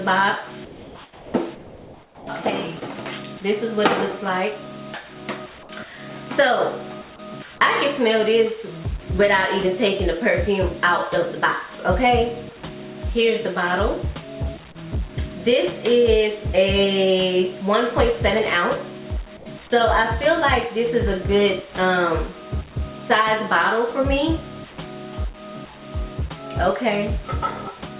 box okay this is what it looks like so I can smell this without even taking the perfume out of the box, okay? Here's the bottle. This is a 1.7 ounce. So I feel like this is a good um, size bottle for me. Okay.